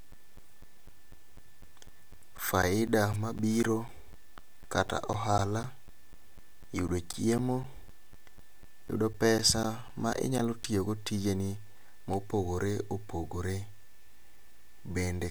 Faida mabiro kata ohala yudo chiemo, yudo pesa ma inyalo tiyo go tijeni mopogore opogore bende,